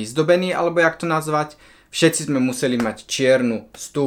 vyzdobení, alebo jak to nazvať. Všetci sme museli mať čiernu stuhu